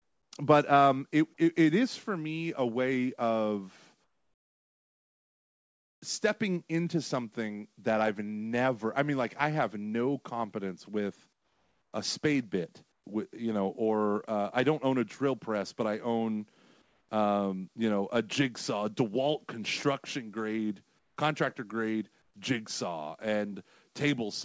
but um, it, it, it is for me a way of stepping into something that I've never. I mean, like I have no competence with a spade bit, with, you know, or uh, I don't own a drill press, but I own, um, you know, a jigsaw, Dewalt construction grade, contractor grade jigsaw and table